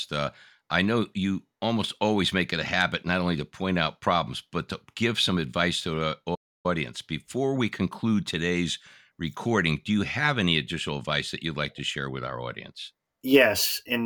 uh, I know you almost always make it a habit not only to point out problems, but to give some advice to the audience. Before we conclude today's recording, do you have any additional advice that you'd like to share with our audience? Yes, and